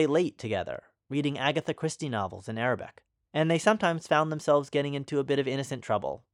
late together, reading Agatha Christie novels in Arabic. And they sometimes found themselves getting into a bit of innocent trouble,